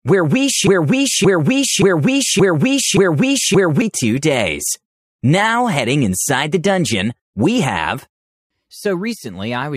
where we share 2 days. Now heading inside the dungeon, we have So recently I was